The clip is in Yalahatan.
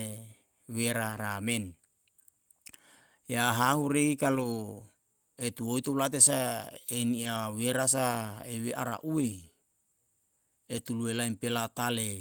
wera ramen. ya hahu rei kalu etuoi tou ulate sa einia wera sa ei we a ra'ue, e tulue laem pela tale